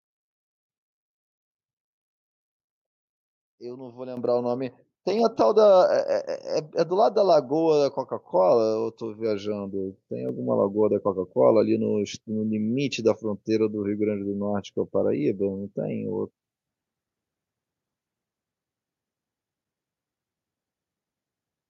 Eu não vou lembrar o nome. Tem a tal da. É, é- é é, é do lado da Lagoa da Coca-Cola, ou eu estou viajando? Tem alguma Lagoa da Coca-Cola ali no, no limite da fronteira do Rio Grande do Norte com a Paraíba? Não tem? Ou-